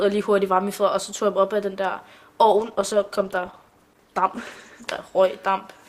og lige hurtigt varme mine fødder, og så tog jeg op af den der ovn, og så kom der damp. Der røg damp,